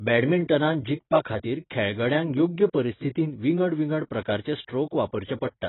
बॅडमिंटनांत जिखपा खातीर खेळगड्यांक योग्य परिस्थितींत विंगड विंगड प्रकारचे स्ट्रोक वापरचे पडटात.